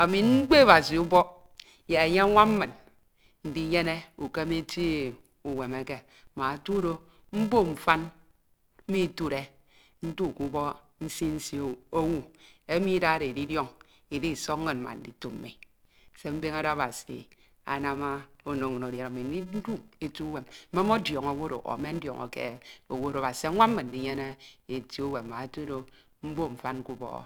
ami mkpe Abasi ubọk yak enye anwam min ndinyene ukem eti uwem eke mbak otudo mbo mfan ma iture ntu k'ubọk nsi nsi owu emi idade edidiọñ isọk inñ ma ndito mmi. Se mbeñede Abasi anam ono inñ edi oro, ami ndidu eti uwem me mmọdiọñọ owu oro me ndiọñọke, Abasi anwam min ndinyene eti uwem mbak otu do mbo mfan k'ubọk